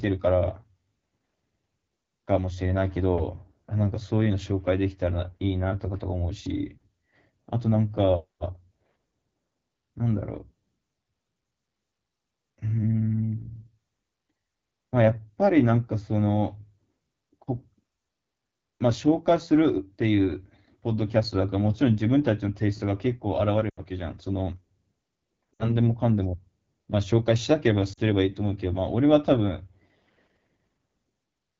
てるからかもしれないけど、あなんかそういうの紹介できたらいいなとかとか思うし、あとなんか、なんだろう、うーん、まあ、やっぱりなんかその、こ、まあ、紹介するっていうポッドキャストだから、もちろん自分たちのテイストが結構現れるわけじゃん。その、何でもかんでも、まあ、紹介したければすればいいと思うけど、まあ、俺は多分、